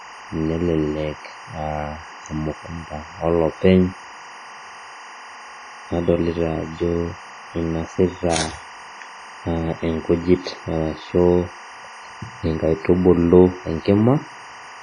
nelelek ah emukunda olopeny, nadolita ajo inosa naa inkujit arashu nkaitubulu enkima,